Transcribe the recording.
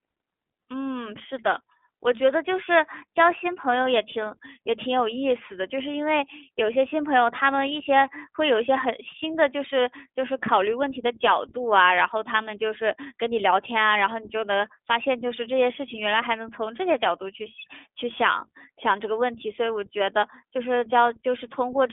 嗯，是的，我觉得就是交新朋友也挺也挺有意思的，就是因为有些新朋友，他们一些会有一些很新的，就是就是考虑问题的角度啊，然后他们就是跟你聊天啊，然后你就能发现，就是这些事情原来还能从这些角度去想去想想这个问题，所以我觉得就是交就是通过